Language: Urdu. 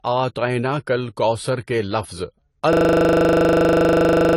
اعطینٰک الکوثر کے لفظ نام